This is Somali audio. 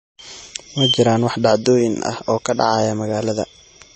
ma jiraan wax dhacdooyin ah oo ka dhacaya magaalada